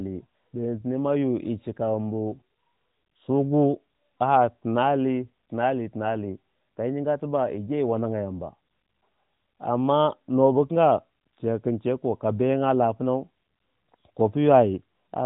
alii, yo ding ma jee wei alii, yo ding ma yi suguatina ali tina a tina alii lyi nyingi tibak yi jee yi wanangya yamba amma nobu kanga cika kun chegu ko kabenga lapnou kobu ywai a